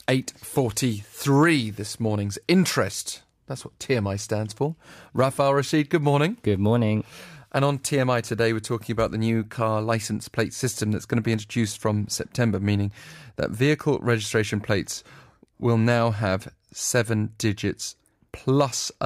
8.43 this morning's interest. That's what TMI stands for. Raphael Rashid, good morning. Good morning. And on TMI today, we're talking about the new car license plate system that's going to be introduced from September, meaning that vehicle registration plates will now have seven digits plus a